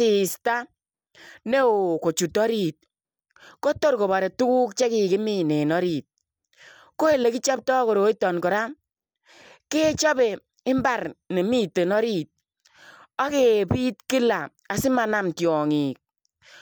asista ne wooh kochuut oriit ko toor kobare kiit nekikimiin en oriit ko ole kipchaptai koroitaan kora kechape mbar nemiten oriit agebiit kila asimanam tiangiik